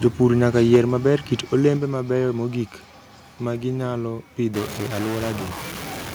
Jopur nyaka yier maber kit olembe mabeyo mogik ma ginyalo pidho e alworagi.